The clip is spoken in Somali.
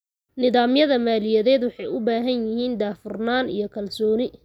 Nidaamyada maaliyadeed waxay u baahan yihiin daahfurnaan iyo kalsooni.